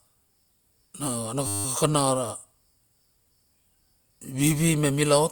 na na kakana vivi me mila ot